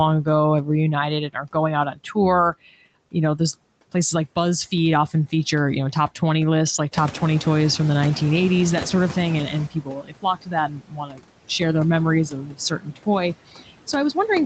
long ago have reunited and are going out on tour. You know, there's places like BuzzFeed often feature, you know, top 20 lists, like top 20 toys from the 1980s, that sort of thing. And, and people really flock to that and want to share their memories of a certain toy. So I was wondering